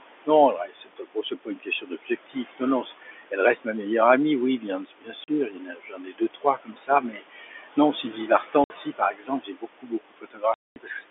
non, c'est bon, pas une question d'objectif. Non, non, elle reste ma meilleure amie, oui, bien, bien sûr. J'en ai deux, trois comme ça, mais non, Sylvie Vartan aussi, par exemple, j'ai beaucoup, beaucoup photographié parce que